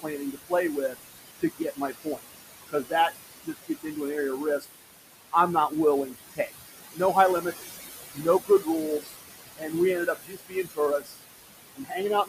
planning to play with to get my points because that just gets into an area of risk I'm not willing to take. No high limits, no good rules, and we ended up just being tourists and hanging out in